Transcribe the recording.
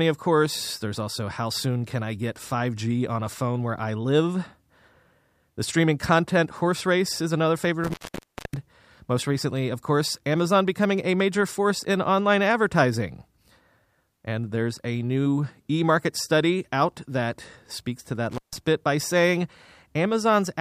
Of course. There's also How soon can I get 5G on a phone where I live? The streaming content horse race is another favorite most recently, of course, Amazon becoming a major force in online advertising. And there's a new e market study out that speaks to that bit by saying Amazon's